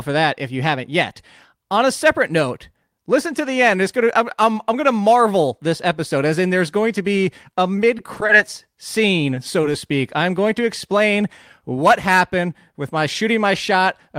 for that if you haven't yet. On a separate note, Listen to the end. It's gonna. I'm, I'm. I'm gonna marvel this episode, as in there's going to be a mid-credits scene, so to speak. I'm going to explain what happened with my shooting my shot of